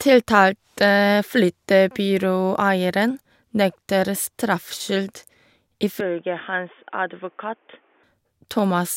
tiltalte flyttebyråeieren nekter straffskyld, ifølge hans advokat, Thomas